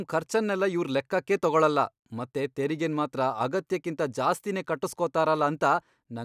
ಖರ್ಚನ್ನೆಲ್ಲ ಇವ್ರ್ ಲೆಕ್ಕಕ್ಕೇ ತಗೊಳಲ್ಲ ಮತ್ತೆ ತೆರಿಗೆನ್ ಮಾತ್ರ ಅಗತ್ಯಕ್ಕಿಂತ ಜಾಸ್ತಿನೇ ಕಟ್ಟುಸ್ಕೊತಾರಲ ಅಂತ